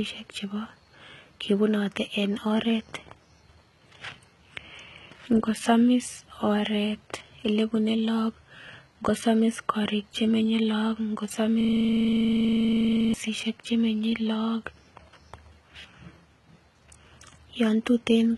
rapisiek chebo kebunote en oret. Ngosamis oret elebune look, ngosomis korik chemenye look, ngosamis clasisiek chemenye look yon tuten